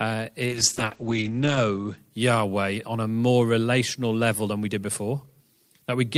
uh, is that we know Yahweh on a more relational level than we did before, that we